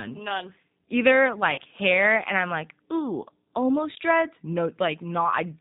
None. Either like hair and I'm like, ooh, almost dreads. No, like not, I